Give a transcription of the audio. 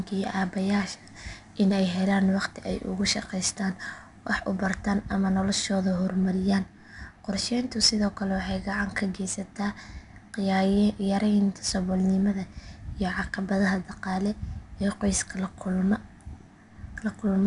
iyo aabbayaasha in ay helaan waqti ay ugu shaqeystaan, wax u bartaan ama noloshooda horumariyaan. Qorsheyntu sidoo kale waxay gacan ka geysataa yareynta saboolnimada iyo caqabadaha dhaqaale ee qoysaska la kulmaan